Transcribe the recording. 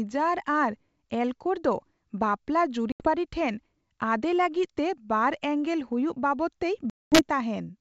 ᱢᱤᱡᱟᱨ ᱟᱨ ᱮᱞᱠᱳᱨ ᱫᱚ ᱵᱟᱯᱞᱟ ᱡᱩᱨᱤᱯᱟᱹᱨᱤ ᱴᱷᱮᱱ ᱟᱸᱫᱮ ᱞᱟᱹᱜᱤᱫ ᱛᱮ ᱵᱟᱨᱼᱮᱸᱜᱮᱞ ᱦᱩᱭᱩᱜ ᱵᱟᱵᱚᱫᱛᱮᱭ ᱵᱟᱲᱟᱭᱛᱟᱦᱮᱱ ᱾